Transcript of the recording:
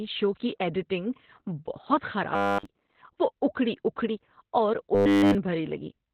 شو کی ایڈیٹنگ بہت خراب تھی۔ وہ اکھڑی اکھڑی اور الجھن بھری لگی۔